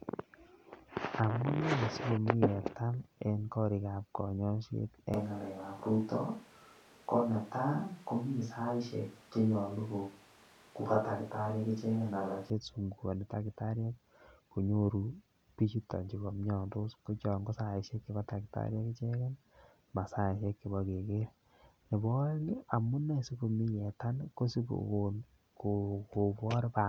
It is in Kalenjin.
Amunee sikomii yetan en korikab konyoiset en ngalekab rutoo ko netai komiii saishek chenyolu Kobo takitariek icheken alan chesungukoni takitariek konyotu6 bichuton chuu komiondo ko chon kasishek chebo takitariek icheken masaishek chebo Keker. Nebo oengi amunee sikomii yetan nii ko sikokon kobor